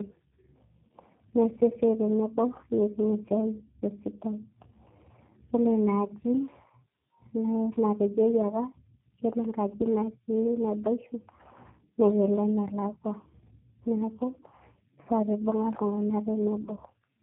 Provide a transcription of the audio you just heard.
neesi esiai tenebo neiting' esiai te esidai. Yiolo ina aji neeku enatejoji apa yiolo enkaji natii naboishu naa ekelo enelakua, neeku kifaa piibung'a iltung'anak tenebo.